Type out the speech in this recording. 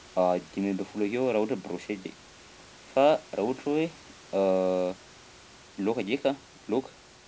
dimy folo akeo raha ohatra brochety fa raha ohatra hoe laoka ndraika laoka